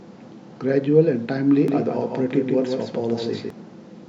gradual and timely are the operative words for policy